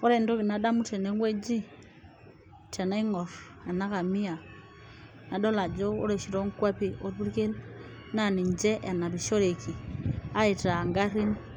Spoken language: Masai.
Ooore entoki nadamu teene wueji, tenaing'or eena kamia, nadol aajo oore oshi tonkuapi orpukel, naa ninche enapishoreki aitaa igarin